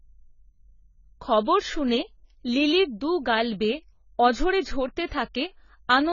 খবর শুনে লিলির দুগাল বেয়ে, অঝোরে ঝরতে থাকে,